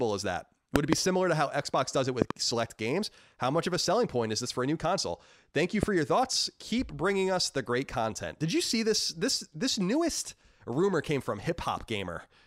is that? Would it be similar to how Xbox does it with select games? How much of a selling point is this for a new console? Thank you for your thoughts. Keep bringing us the great content. Did you see this? This this newest rumor came from Hip Hop Gamer.